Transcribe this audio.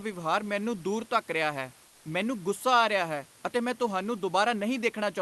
ਵਿਵਹਾਰ ਮੈਨੂੰ ਦੂਰ ਧੱਕ ਰਿਹਾ ਹੈ। ਮੈਨੂੰ ਗੁੱਸਾ ਆ ਰਿਹਾ ਹੈ ਅਤੇ ਮੈਂ ਤੁਹਾਨੂੰ ਦੁਬਾਰਾ, ਨਹੀਂ ਦੇਖਣਾ